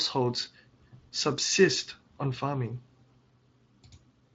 households subsist on farming.